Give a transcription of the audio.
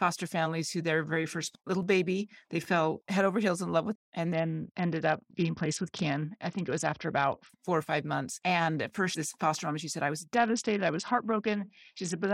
foster families who their very first little baby, they fell head over heels in love with and then ended up being placed with kin. I think it was after about four or five months. And at first, this foster mom, she said, I was devastated. I was heartbroken. She said, but then